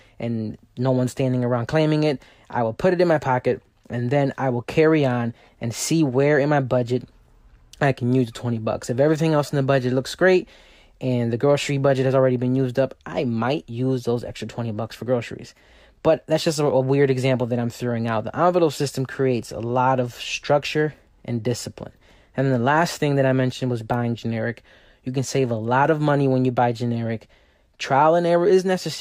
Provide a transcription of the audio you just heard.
and no one's standing around claiming it. I will put it in my pocket and then I will carry on and see where in my budget I can use the 20 bucks. If everything else in the budget looks great, and the grocery budget has already been used up, I might use those extra 20 bucks for groceries. But that's just a, a weird example that I'm throwing out. The envelope system creates a lot of structure and discipline. And the last thing that I mentioned was buying generic. You can save a lot of money when you buy generic. Trial and error is necessary